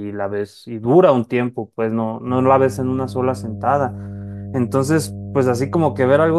la ves y dura un tiempo, pues no, no la ves en una sola sentada. Entonces, pues así como que ver algo